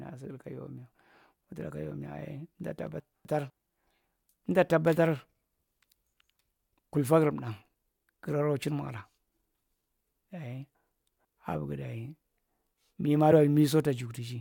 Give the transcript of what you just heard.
asigir kayow mmya emmta tabbatar emta tabattar kulfa gir’mna daye aviri dayi mima duwae miso tajugdiji